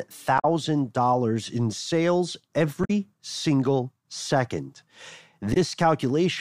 $10,000 in sales every single second. This calculation